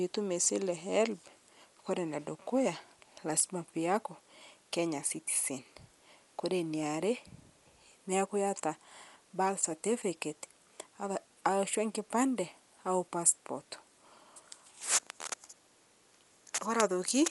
piitum sile ee helb kore nedukuya lazima piiyaku Kenya citizen kore neare naaku iata birth certificate aashu nkipandee enkipandee au passport kore otokii